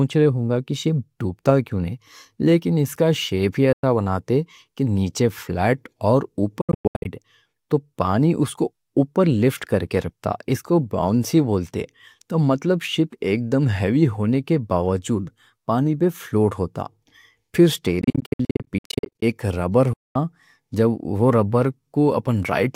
رہے ہوں گا کہ شپ ڈوبتا کیوں نئیں۔ لیکن اِس کا شیپ ہی ایسا بناتے کہ نیچے فلیٹ اور اوپر وائیڈ، تو پانی اُس کو اوپر لفٹ کر کے رکھتا، اس کو باؤنسی بولتے۔ تو مطلب شپ ایک دم ہیوی ہونے کے باوجود پانی پہ فلوٹ ہوتا۔ پھر اسٹیئرنگ کے لیے پیچھے ایک رابر جب وہ رابر کو اپن رائٹ